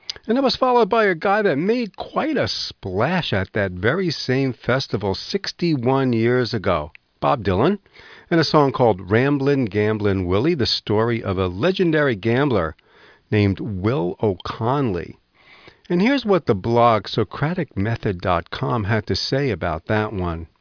And that was followed by a guy that made quite a splash at that very same festival 61 years ago, Bob Dylan, and a song called Ramblin' Gamblin' Willie, the story of a legendary gambler named Will O'Conley and here's what the blog SocraticMethod.com had to say about that one